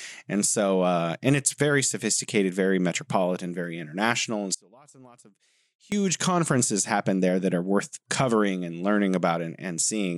and so uh, and it's very sophisticated, very metropolitan, very international, and huge conferences happen there that are worth covering and learning about and, and seeing.